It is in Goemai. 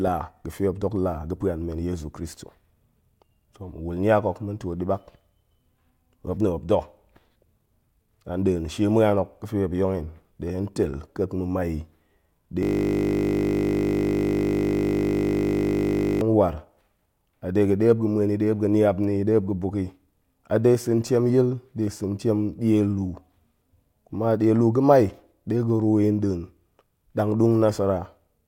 laa ga̱fe muop dok la ga̱ puan men yezu kristo toh, ma̱ wul niak hok ma̱n twoot ɗi ɓak, muop nna̱ muop da̱ an nɗin shie muan hok ga̱fe muop yong hen ɗe hen tel ƙek ma̱mai i ɗe tong war, a de ga̱ ɗe muop ga̱ muen i, ɗe muop ga̱ niap ni i, ɗe muop ga̱ buk i, a de sa̱ntiem yil, de sa̱ntien die luu, ma die luu ga̱mai ɗe ga̱ ruu i nɗin ɗangɗung nasara